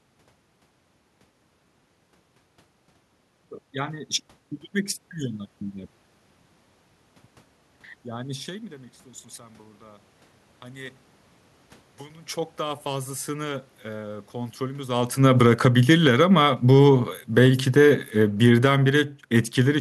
Yani şey üzülmek istemiyorum aslında. Yani şey mi demek istiyorsun sen burada? Hani bunun çok daha fazlasını e, kontrolümüz altına bırakabilirler ama bu belki de e, birdenbire etkileri